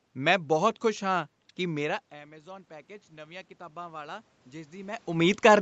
ਮੈਂ ਬਹੁਤ ਖੁਸ਼ ਹਾਂ ਕਿ ਮੇਰਾ ਐਮਾਜ਼ਾਨ ਪੈਕੇਜ ਨਵੀਆਂ ਕਿਤਾਬਾਂ ਵਾਲਾ, ਜਿਸਦੀ ਮੈਂ ਉਮੀਦ ਕਰ